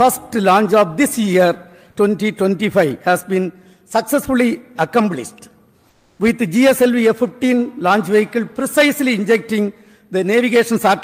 first launch of this year, 2025, has been successfully accomplished with GSLV F-15 launch vehicle precisely injecting the navigation satellite